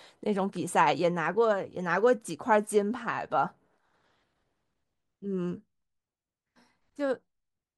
那种比赛，也拿过也拿过几块金牌吧。嗯，就